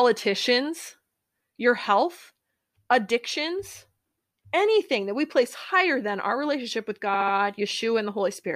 politicians, your health, addictions, anything that we place higher than our relationship with God, Yeshua, and the Holy Spirit.